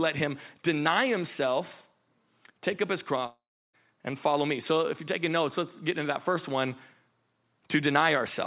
let him deny himself, take up his cross, and follow me. So if you're taking notes, let's get into that first one to deny ourselves.